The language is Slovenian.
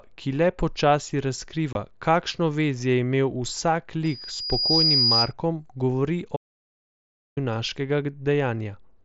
ki le počasi razkriva, kakšno vez je imel vsak lik s pokojnim Markom, govori junaškega dejanja.